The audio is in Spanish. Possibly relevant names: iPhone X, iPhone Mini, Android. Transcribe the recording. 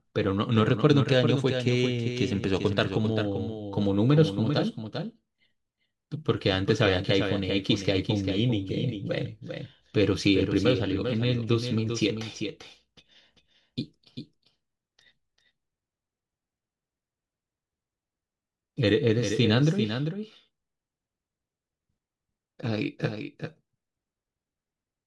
pero no, no recuerdo en qué año fue que, que se empezó a contar como, como números, como tal. Porque antes había que iPhone X, que iPhone Mini, que bueno. Pero sí, el primero salió en el 2007. ¿Y ¿Eres, eres sin Android? Ay, ah,